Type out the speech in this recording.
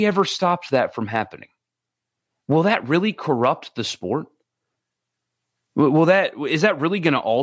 ever stopped that from happening? Will that really corrupt the sport? Will that is that really going to alter